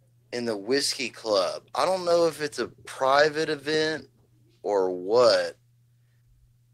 in the whiskey club. I don't know if it's a private event or what,